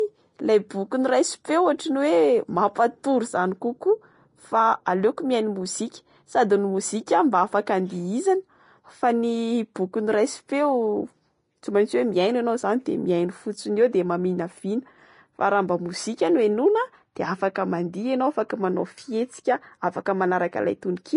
ilay boky noraisim-peo otrany hoe mampatory izany kokoa. Fa aleoko mihaino mozika. Sady ny mozika mba afaka andihizana. Fa ny boky noraisim-peo tsy maintsy eo, mihaino enao zany de mihaino fotsiny eo, de maminavina. Fa raha mba mozika no henoina dia afaka mandihy enao, afaka manao fihetsika, afaka manaraka ilay tononkira